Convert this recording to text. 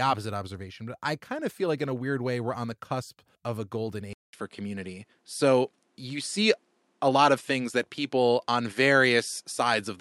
opposite observation. But I kind of feel like, in a weird way, we're on the cusp of a golden age for community. So you see a lot of things that people on various sides of